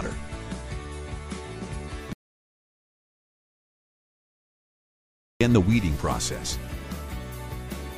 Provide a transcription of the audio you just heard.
begin the weeding process.